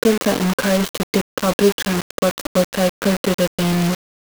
are encouraged to take public transport or cycle to the venue